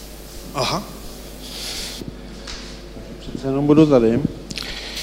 tady.